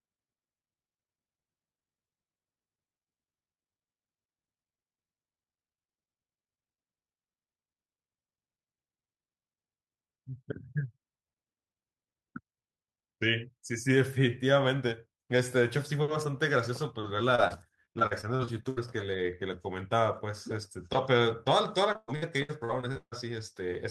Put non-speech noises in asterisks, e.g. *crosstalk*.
Sí, sí, sí, *laughs* definitivamente. Este, de hecho, sí fue bastante gracioso pues ver la, la reacción de los youtubers que le, que le comentaba, pues, este, to- pero toda, toda la comida que ellos probaron e, era así, este,